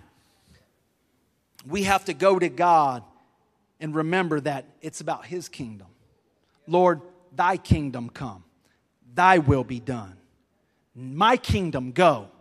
We have to go to God and remember that it's about His kingdom. Lord, thy kingdom come, thy will be done. My kingdom go,